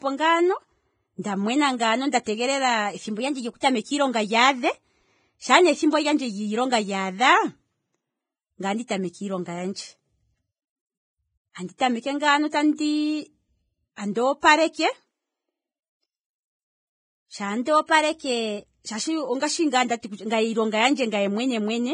ngaano, nda tegelela ethimbo lyandje lyoku tameka iilonga lyaadhe, shaa ne ethimbo lyandje lyiilonga lyaadha, ngaye andi tameke iilonga yandje, andi tameke ngaano andi opaleke, shaashi ongaashi ngaa ndati kutya ngaye iilonga yandje ngaye mwene